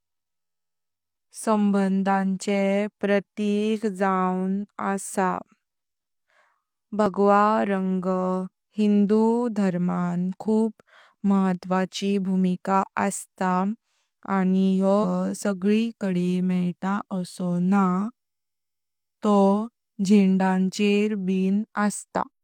संबंधाचें प्रत्येक जवन आसा। भगवा रंग हिंदू धर्मांत खूप महत्वाची भूमिका असता। आनी योह रंग सगळीत कदी मेटा असो न्हा तों झेंड्यांचेर ब असता।